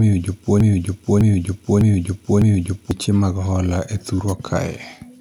omiyo jopuonj geche mag hola e thurwa kae